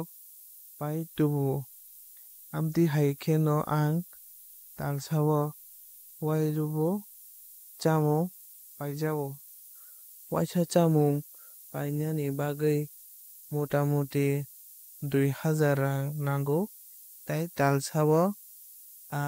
pai tubu o. Amtwui hai khe no ang talsa o waibrwui chamung paijago. Waisa chamung painani bagwui mota moti dui hazar raang nango teil talsa o